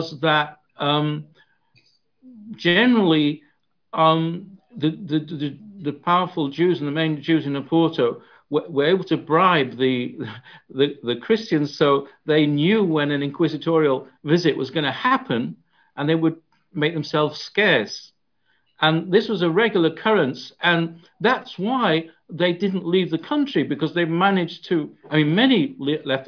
that um, generally um, the, the, the, the, powerful Jews and the main Jews in Oporto were able to bribe the, the, the Christians so they knew when an inquisitorial visit was going to happen and they would make themselves scarce. And this was a regular occurrence. And that's why they didn't leave the country because they managed to, I mean, many left the